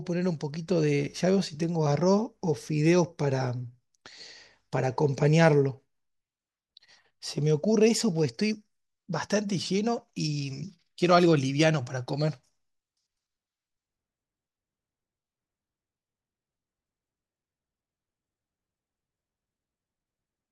poner un poquito de, ya veo si tengo arroz o fideos para, para acompañarlo. Se me ocurre eso, pues estoy bastante lleno y quiero algo liviano para comer.